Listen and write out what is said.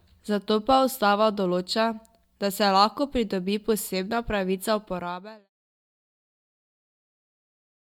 Za to pa ustava določa, da se lahko pridobi posebna pravica uporabe le pod pogoji, ki jih določa zakon.